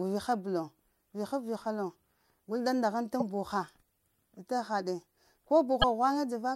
vihab lo vihab-viha lo, gul da nda hanta buha vita hahaɗe ko